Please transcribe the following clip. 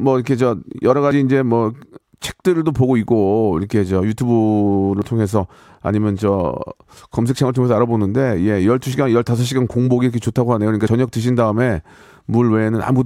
뭐 이렇게 저 여러 가지 이제 뭐 책들도 보고 있고 이렇게 저 유튜브를 통해서 아니면 저 검색창을 통해서 알아보는데 예 12시간 15시간 공복이 이렇게 좋다고 하네요 그러니까 저녁 드신 다음에 물 외에는 아무도